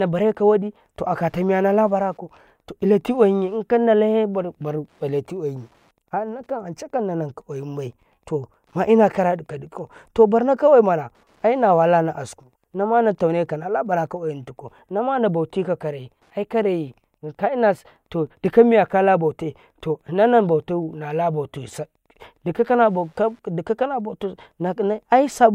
bare ka wudi to akatamiya to nalabarako to ilti ƙwayinma hanka anca nanika ƙwayimba naina kara aye nawani askom naman to barnakawai mana aye nawailani askam namanitarekum namali boti kakare kam to dikamiya nanala butee dikakala bote aya